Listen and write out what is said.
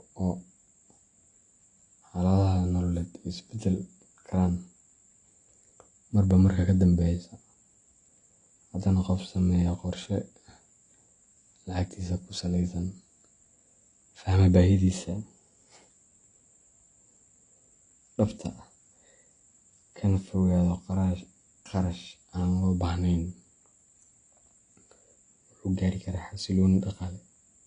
oo xaaladaha nololeed ay isbedeli karaan marba marka ka dambeysa, haddana qofka sameeya qorshe lacagtiisa ku saleysan, fahma baahidiisa dhabta ah, kana fogaada kharash aan loo baahnayn, wuxuu gaari karaa xasillooni dhaqaale.